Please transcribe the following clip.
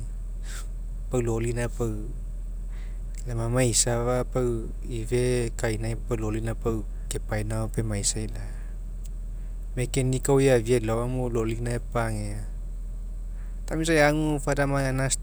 pau leli ina pau lai amamai eisafa pau ifegaina kainai puo pau loli gaina kepainaoga paui emiasailai mealainie ao eafia elaomo afa loli gaina epagea. Ganio isa eagu father man gaina